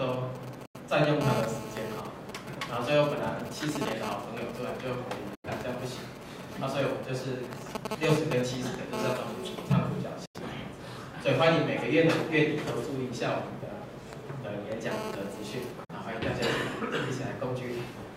都占用他的时间哈。然后最后本来七十年的老朋友突然就回不但这样不行。那所以我们就是六十跟七十的都在帮助。也欢迎每个月的月底都注意一下我们的的演讲的资讯，后欢迎大家一起来共聚。